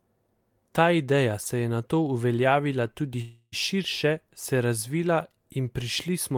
Ta ideja se je nato uveljavila tudi širše, se razvila, in prišli smo